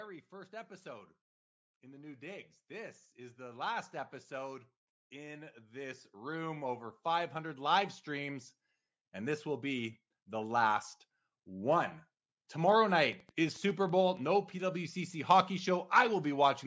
first episode in the new digs. This is the last episode in this room, over 500 live streams, and this will be the last one. Tomorrow night is Super Bowl, no PWCC hockey show. I will be watching